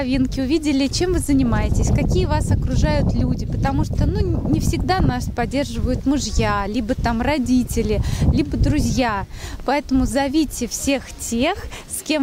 половинки увидели, чем вы занимаетесь, какие вас окружают люди, потому что ну, не всегда нас поддерживают мужья, либо там родители, либо друзья. Поэтому зовите всех тех, с кем